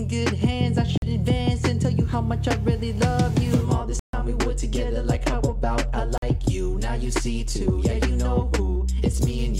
in good hands how much I really love you From all this time we were together like how about I like you Now you see too, yeah you know who It's me and